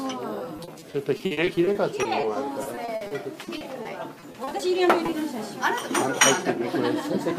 ちょっとヒレヒレカツもあるから私イリアの指の写真なたも入ってるこれ世